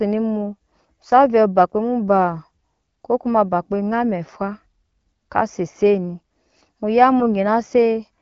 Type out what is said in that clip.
mu sa vɛ obakpe mu baa obakpe ŋai amɛ fwa ka setset ni muya mu nyina se